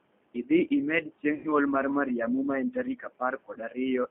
Idhi medi chieng' nyuol mar mar Mariamu ma en tarik apar kod ariyo